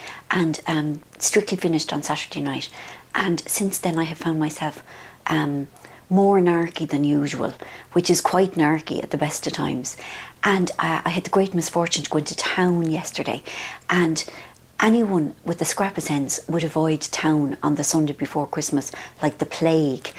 and um, strictly finished on Saturday night. And since then, I have found myself um, more narky than usual, which is quite narky at the best of times. And uh, I had the great misfortune to go into town yesterday and Anyone with a scrap of sense would avoid town on the Sunday before Christmas like the plague,